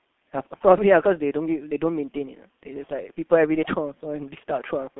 ya probably ah cause they don't give they don't maintain it ah they just like people everyday throw on the floor and lift up throw on the